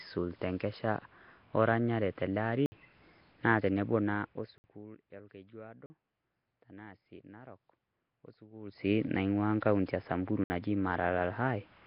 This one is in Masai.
aisul tenkesha oranyare teleari, na tenebo naa osukul e Olkejuado, tenaa si Narok osukul si naing'ua nkaunti e Samburu naji Maralal High,